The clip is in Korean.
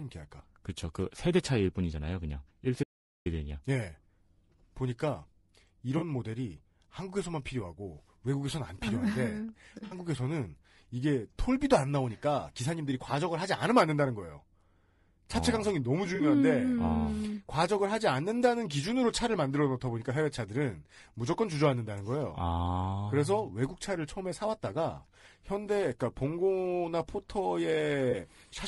게약까 그렇죠. 그 세대 차이일 뿐이잖아요. 그냥 1세대냐 2세대냐. 예. 보니까 이런 모델이 한국에서만 필요하고 외국에서는 안 필요한데 한국에서는 이게 톨비도 안 나오니까 기사님들이 과적을 하지 않으면 안 된다는 거예요. 차체 어. 강성이 어. 너무 중요한데 음. 어. 과적을 하지 않는다는 기준으로 차를 만들어 놓다 보니까 해외 차들은 무조건 주저앉는다는 거예요. 아. 그래서 외국 차를 처음에 사왔다가 현대 그러니까 봉고나 포터의